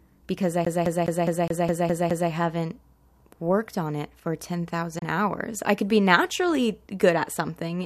because I haven't worked on it for 10,000 hours. I could be naturally good at something